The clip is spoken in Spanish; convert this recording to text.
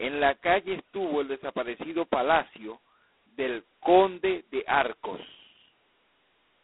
En la calle estuvo el desaparecido palacio del conde de Arcos.